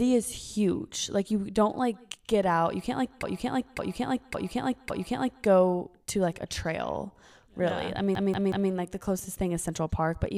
is huge. Like you don't like get out. You can't like go to like a trail really. Yeah. I mean like the closest thing is Central Park, but